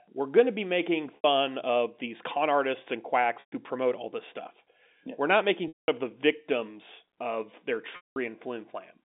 we're going to be making fun of these con artists and quacks who promote all this stuff. Yeah. We're not making of the victims of their trickery and flimflam.